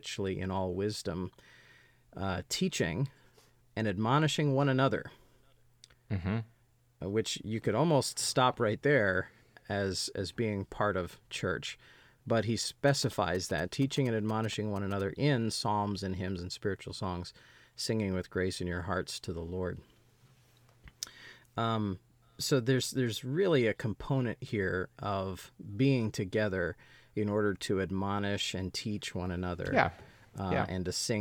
richly in all wisdom, uh, teaching and admonishing one another, mm-hmm. Uh, which you could almost stop right there as, as being part of church but he specifies that teaching and admonishing one another in psalms and hymns and spiritual songs, singing with grace in your hearts to the Lord. Um, so there's there's really a component here of being together in order to admonish and teach one another, yeah, uh, yeah. and to sing